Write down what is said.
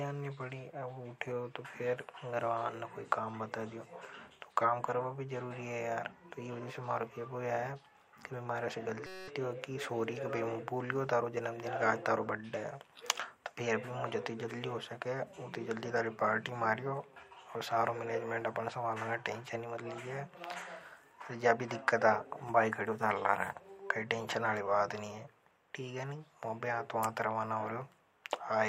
तो फिर रवान कोई काम बता दीओ काम करवा भी जरूरी है यार तो यह वजह से मारों को यहां इस बारे से गलती।